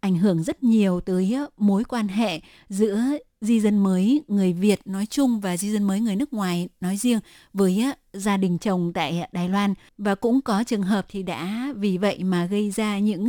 ảnh hưởng rất nhiều tới mối quan hệ giữa di dân mới người Việt nói chung và di dân mới người nước ngoài nói riêng với gia đình chồng tại Đài Loan và cũng có trường hợp thì đã vì vậy mà gây ra những